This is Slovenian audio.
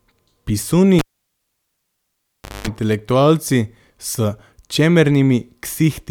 Pisuni intelektualci s čemernimi ksihti.